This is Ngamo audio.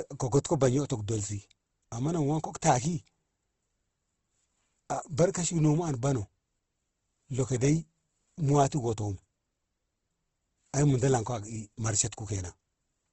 ka gotka bona yoto ka densi amma ya mu wanka taki ban ka shuno an bano loko dai mu wato woto mu ai dolan ko ak i mershet ko kenan